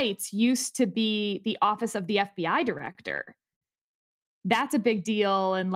Rights used to be the office of the FBI director. That's a big deal. And